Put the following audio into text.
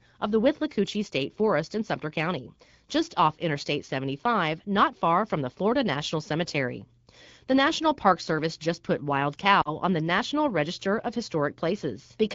of the Withlacoochee State Forest in Sumter County, just off Interstate 75, not far from the Florida National Cemetery. The National Park Service just put Wild Cow on the National Register of Historic Places because